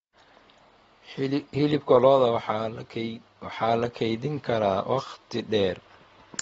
Hilibka lo'da waxa la kaydin karaa wakhti dheer.